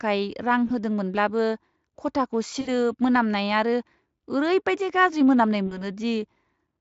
थाखाय रां होदोंमोनब्लाबो, खथाखौ सिदोब मोनामनाय आरो ओरैबायदि गाज्रि मोनामनाय दि